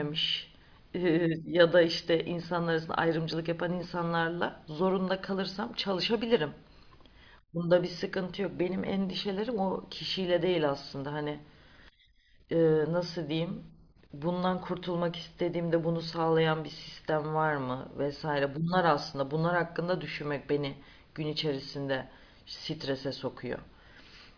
e, ya da işte insanlar arasında ayrımcılık yapan insanlarla zorunda kalırsam çalışabilirim. Bunda bir sıkıntı yok. Benim endişelerim o kişiyle değil aslında. Hani e, nasıl diyeyim bundan kurtulmak istediğimde bunu sağlayan bir sistem var mı vesaire bunlar aslında bunlar hakkında düşünmek beni gün içerisinde strese sokuyor.